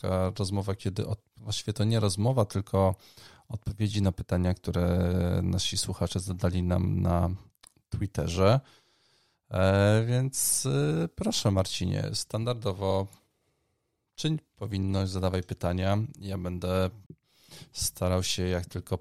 taka rozmowa, kiedy od, właściwie to nie rozmowa, tylko odpowiedzi na pytania, które nasi słuchacze zadali nam na Twitterze. E, więc y, proszę Marcinie, standardowo czyń powinność, zadawaj pytania. Ja będę starał się, jak tylko